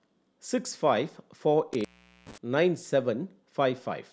six five four nine seven five five